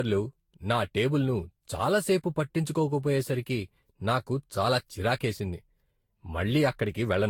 నా టేబుల్ను చాలా సేపు పట్టించుకోకపోయేసరికి నాకు చాలా చిరాకేసింది. మళ్ళీ అక్కడకి వెళ్ళను.